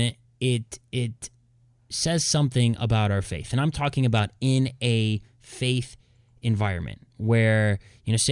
it it says something about our faith. And I'm talking about in a faith environment where, you know, say